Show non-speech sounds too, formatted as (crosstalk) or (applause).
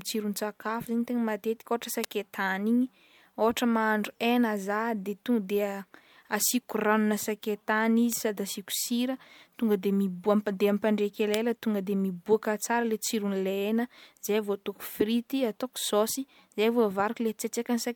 tsirontsakafo zegny tegna matetiky ôhatra sakaitany igny ôhatra mahandro hena zaho de ton'de (hesitation) asiako ranona sakaitany izy sady asiako sira tonga de miboa- amp- de ampandriako elaela tonga de miboaka tsara lay tsiron'le hena zay vao ataoko frity ataoko saosy zay vao avariko le tsaitsaikin'ny